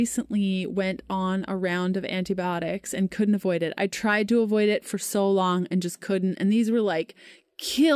recently went on a round of antibiotics and couldn't avoid it. I tried to avoid it for so long and just couldn't. And these were like killer